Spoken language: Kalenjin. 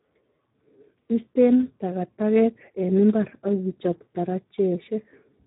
Istei takatakek eng imbar ak ichob darajeshek